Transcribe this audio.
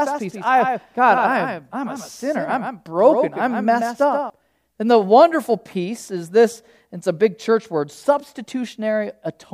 piece. I, God, I am, I'm a sinner. I'm broken. I'm messed up. And the wonderful piece is this. It's a big church word: substitutionary atonement.